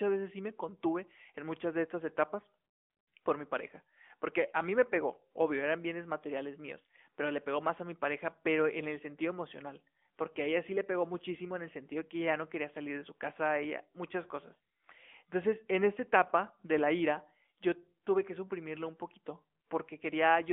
veces sí me contuve en muchas de estas etapas por mi pareja. Porque a mí me pegó, obvio, eran bienes materiales míos, pero le pegó más a mi pareja, pero en el sentido emocional. Porque a ella sí le pegó muchísimo en el sentido que ella no quería salir de su casa, ella, muchas cosas. Entonces, en esta etapa de la ira, yo tuve que suprimirlo un poquito, porque quería, yo